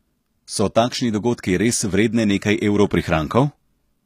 So takšni dogodki res vredne nekaj evrov prihrankov?